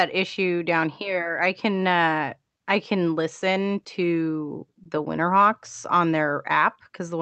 that issue down here. I can uh I can listen to the Winterhawks on their app because the